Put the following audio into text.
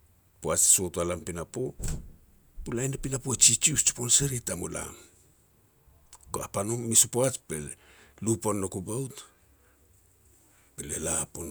Poaj ti sot ua lam i pinapo, bu lain ri pinapo jijius jipon si ri lam. Kat a no mes u poaj be lia lu pon nouk u bout be lia la pon